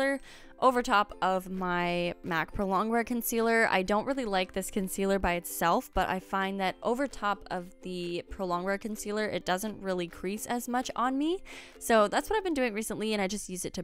over top of my MAC Pro Longwear concealer. I don't really like this concealer by itself, but I find that over top of the Pro Longwear concealer, it doesn't really crease as much on me. So that's what I've been doing recently, and I just use it to